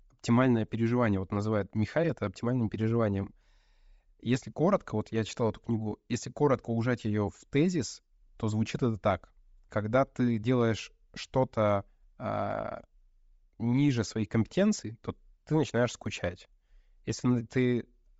оптимальное переживание, вот называет Михай это оптимальным переживанием. Если коротко, вот я читал эту книгу, если коротко ужать ее в тезис, то звучит это так. Когда ты делаешь что-то э, ниже своих компетенций, то ты начинаешь скучать. Если ты